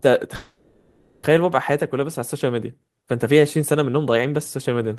تخيل وضع حياتك كلها بس على السوشيال ميديا فانت في 20 سنه منهم ضايعين بس السوشيال ميديا انت